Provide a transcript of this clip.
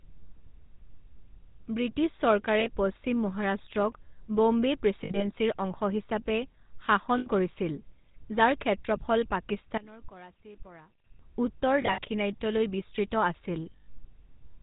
British চৰকাৰে পশ্চিম মহাৰাষ্ট্ৰক ব'ম্বে প্ৰেচিডেন্সিৰ অংশ হিচাপে শাসন কৰিছিল, যাৰ ক্ষেত্ৰফল পাকিস্তানৰ কৰাচীৰ পৰা উত্তৰ দাক্ষিণাত্যলৈ বিস্তৃত আছিল।